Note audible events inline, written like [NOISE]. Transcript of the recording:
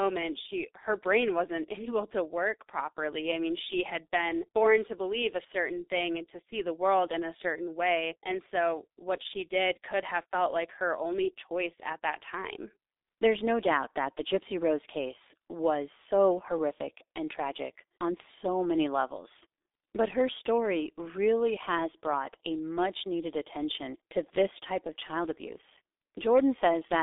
moment, she her brain wasn't [LAUGHS] able to work properly. I mean, she had been born to believe a certain thing and to see the world in a certain way. And so what she did could have felt like her only choice at that time. There's no doubt that the Gypsy Rose case was so horrific and tragic on so many levels. But her story really has brought a much needed attention to this type of child abuse. Jordan says that